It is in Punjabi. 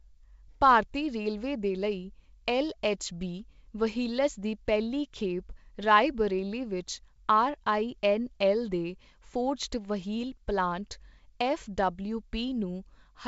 ਭਾਰਤੀ ਰੇਲਵੇ ਦੇ ਲਈ ਐੱਲਐੱਚਬੀ ਵਹੀਲਸ ਦੀ ਪਹਿਲੀ ਖੇਪ ਰਾਏਬਰੇਲੀ ਵਿੱਚ ਆਰਆਈਐੱਨਐੱਲ ਦੇ ਫੋਰਜ਼ਡ ਵਹੀਲ ਪਲਾਂਟ ਐੱਫਡਬਲਿਊਪੀ ਨੂੰ